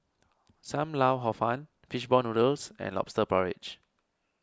Sam Lau Hor Fun Fish Ball Noodles and Lobster Porridge